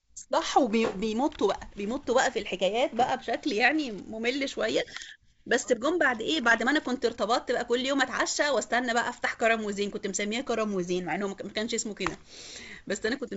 صح وبيمطوا بقى بيمطوا بقى في الحكايات بقى بشكل يعني ممل شوية بس بجون بعد ايه بعد ما انا كنت ارتبطت بقى كل يوم اتعشى واستنى بقى افتح كرم وزين كنت مسمياه كرم وزين مع انه ما كانش اسمه كده بس انا كنت